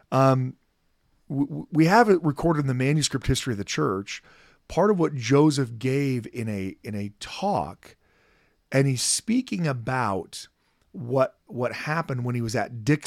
Um, we, we have it recorded in the manuscript history of the church. Part of what Joseph gave in a, in a talk, and he's speaking about what, what happened when he was at